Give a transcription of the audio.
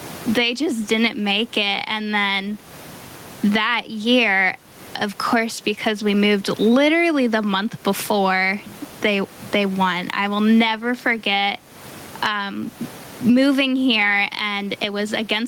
they just didn't make it. And then that year, of course, because we moved literally the month before they they won. I will never forget um, moving here, and it was against